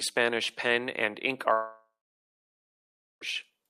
Spanish pen and ink Vierge.